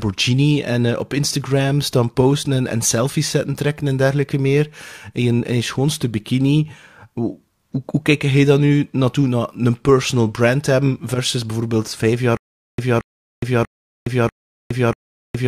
Lamborghini en eh, op Instagram staan posten en, selfies zetten, trekken en dergelijke meer? In je schoonste bikini. Hoe, hoe, kijk jij dan nu naartoe, naar een personal brand hebben versus bijvoorbeeld vijf jaar